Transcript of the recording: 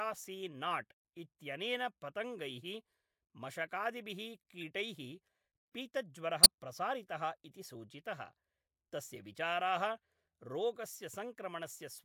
C Nott इत्यनेन पतङ्गैः मशकादिभिः कीटैः पीतज्वरः प्रसारितः इति सूचितः, तस्य विचाराः रोगस्य संक्रमणस्य